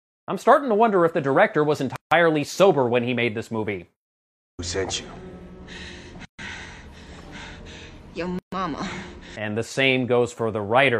I'm starting to wonder if the director was entirely sober when he made this movie. Who sent you? Your mama. And the same goes for the writers.